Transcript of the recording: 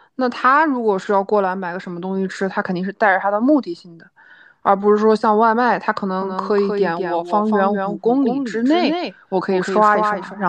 那他如果是要过来买个什么东西吃，他肯定是带着他的目的性的，而不是说像外卖，他可能可以点我方圆五公里之内，我可以刷一刷，然